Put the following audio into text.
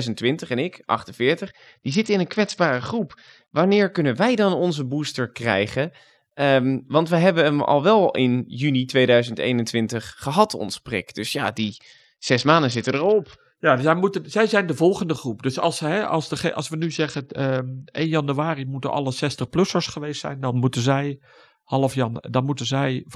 26 en ik, 48, die zitten in een kwetsbare groep. Wanneer kunnen wij dan onze booster krijgen? Ehm, want we hebben hem al wel in juni 2021 gehad, ons prik. Dus ja, die zes maanden zitten erop. Ja, zij, moeten, zij zijn de volgende groep. Dus als, hè, als, de, als we nu zeggen, 1 ehm, januari moeten alle 60-plussers geweest zijn, dan moeten zij half jan, dan moeten zij